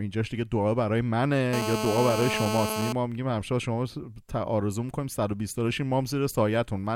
اینجاش دیگه دعا برای منه یا دعا برای شماست دیگه یعنی ما میگیم همشا شما آرزو میکنیم 120 تا بشین ما زیر سایتون من